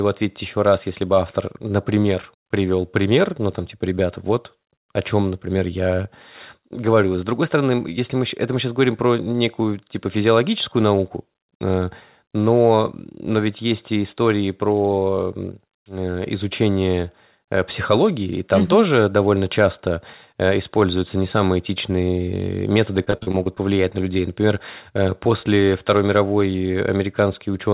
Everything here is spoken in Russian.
ответить еще раз, если бы автор, например, привел пример, ну там типа, ребята, вот о чем, например, я говорю. С другой стороны, если мы, это мы сейчас говорим про некую типа физиологическую науку, э, но, но ведь есть и истории про э, изучение Э, психологии, и там угу. тоже довольно часто э, используются не самые этичные методы, которые могут повлиять на людей. Например, э, после Второй мировой американские ученые